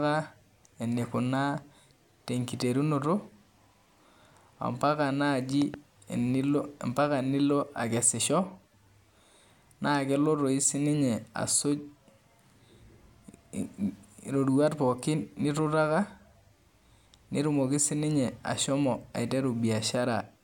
enikunaa tenkiterunoto ompaka nilo akesisho naa kelo tooi sininye asuj iroruat pookin nituutaka netumoki sininye ashomo aiteru biashara